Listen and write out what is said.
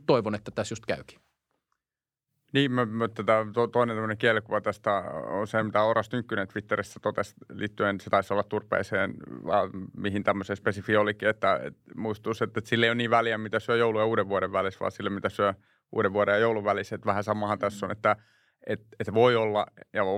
toivon, että tässä just käykin. Niin, mä, mä, tätä, tota, to, toinen tämmöinen kielikuva tästä on se, mitä Oras Tynkkynen Twitterissä totesi liittyen, se taisi olla turpeeseen, äh, mihin tämmöiseen spesifi olikin, että, et, muistuisi, että, että sillä ei ole niin väliä, mitä syö joulu ja uuden vuoden välissä, vaan sille, mitä syö uuden vuoden ja joulun välissä. Että vähän samahan tässä on, että, että, et voi olla, ja